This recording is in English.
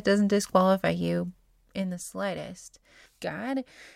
doesn't disqualify you in the slightest. God